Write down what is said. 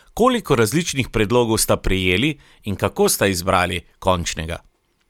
Koliko različnih predlogov sta prejeli in kako sta izbrali končnega?